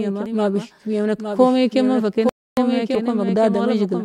nu’i kiyam mavakai nimyama ma keth kiyam na ko mai kiyam mavakai kiyam mavakai nim yama kiyam ba kwan vak da da mazhigila